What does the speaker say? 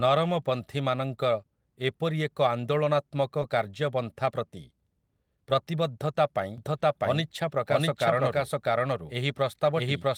ନରମପନ୍ଥୀମାନଙ୍କ ଏପରି ଏକ ଆନ୍ଦୋଳନାତ୍ମକ କାର୍ଯ୍ୟପନ୍ଥାପ୍ରତି ପ୍ରତିବଦ୍ଧତା ପାଇଁ ଅନିଚ୍ଛାପ୍ରକାଶକାରଣରୁ ଏହି ପ୍ରସ୍ତାବଟି